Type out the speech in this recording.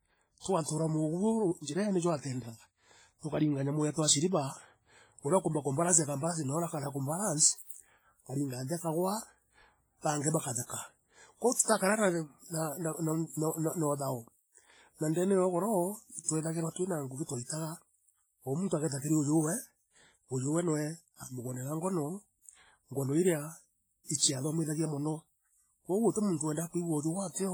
Twatuura muuguo njireene jwateendera tukaringa nyamu yeetagwa siliba urea ukoomba kubalance akabalance na urea akarea kubalnce akariuga nthi akagwaa baangi bukatheka kwa tutakaraa na na na uthao na ndeene ya ugoro itwethagirwa twina ngugi twaitaga o muuntu agoota kiri ujuwe ujuuwe nee aamugenera ngono ngono irea icheathomithagia mono kwou utii muuntu weenda kwigua ujuwe atio